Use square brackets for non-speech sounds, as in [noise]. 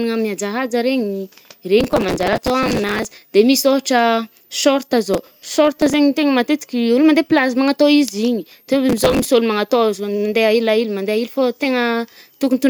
miajahaja regny, [noise] regny koà manjary atô aminazy. [noise] De misy ôhatra short zao, short zaigny tegna matetiky i ôlo mande plage magnatô izigny. Mitôvy amizao-misy olo magnatô zao [hesitation] mandea elaela mandea ely fô tegna tôkony